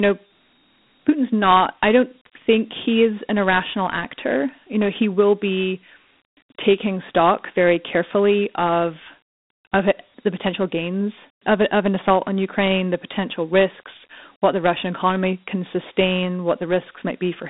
know, Putin's not I don't think he is an irrational actor. You know, he will be taking stock very carefully of of the potential gains of, of an assault on Ukraine, the potential risks, what the Russian economy can sustain, what the risks might be for